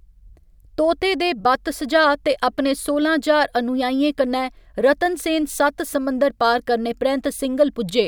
तोते दे बत्त सुझाऽ ते अपने सोलां ज्हार अनुयायियें कन्नै रतनसेन सत्त समुंदर पार करने परैंत्त सिंघल पुज्जे।